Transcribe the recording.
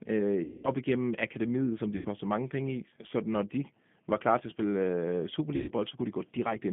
øh, op igennem akademiet, som de poster mange penge i, så når de var klar til at spille øh, Superliga-bold, så kunne de gå direkte ind